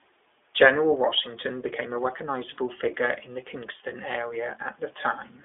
General Washington became a recognizable figure in the Kingston area at the time.